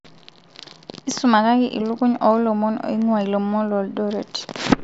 isumakaki ilukuny oolomon oingua ilomon loldoret